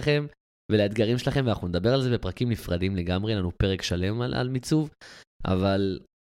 שלכם ולאתגרים שלכם, ואנחנו נדבר על זה בפרקים נפרדים לגמרי, לנו פרק שלם על, על מיצוב, אבל